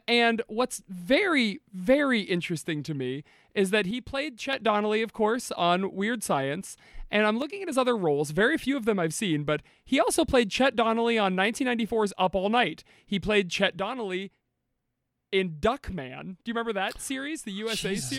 and what's very very interesting to me is that he played Chet Donnelly, of course, on Weird Science. And I'm looking at his other roles. Very few of them I've seen, but he also played Chet Donnelly on 1994's Up All Night. He played Chet Donnelly in Duckman. Do you remember that series, the USA Jesus,